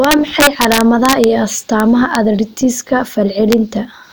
Waa maxay calaamadaha iyo astaamaha arthritis-ka falcelinta?